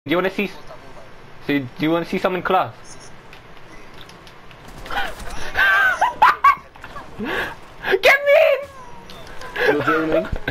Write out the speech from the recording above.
Do you want to see? So do you want to see some in class? Get me in!